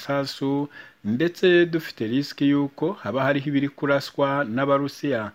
amasasu ndetse dufite risiki y'uko haba hariho ibiri kuraswa n'abarusiya